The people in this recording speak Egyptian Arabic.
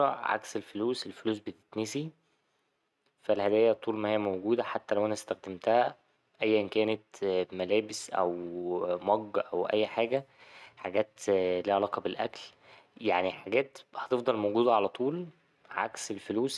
عكس الفلوس، الفلوس بتتنسي فا الهدايا طول ما هي موجودة حتى لو أنا اتسخدمتها ايا كانت ملابس أو مج أو اي حاجة حاجات ليها علاقة بالأكل يعني حاجات هتفضل موجودة علطول عكس الفلوس